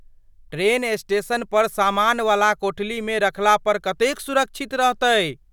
Train station पर सामानवला कोठलीमे रखला पर कतेक सुरक्षित रहतै ?